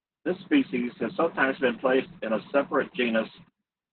This species has sometimes been placed in a separate genus,